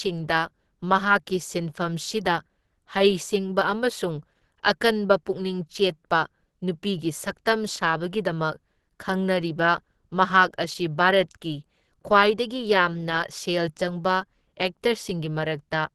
ꯃꯍꯥꯛꯀꯤ ꯁꯤꯟꯐꯝꯁꯤꯗ ꯍꯩꯁꯤꯡꯕ ꯑꯃꯁꯨꯡ ꯑꯀꯟꯕ ꯄꯨꯛꯅꯤꯡ ꯆꯦꯠꯄ ꯅꯨꯄꯤꯒꯤ ꯁꯛꯇꯝ ꯁꯥꯕꯒꯤꯗꯃꯛ ꯈꯪꯅꯔꯤꯕ ꯃꯍꯥꯛ ꯑꯁꯤ ꯚꯥꯔꯠꯀꯤ ꯈ꯭ꯋꯥꯏꯗꯒꯤ ꯌꯥꯝꯅ ꯁꯦꯜ ꯆꯪꯕ ꯑꯦꯛꯇꯔꯁꯤꯡꯒꯤ ꯃꯔꯛꯇ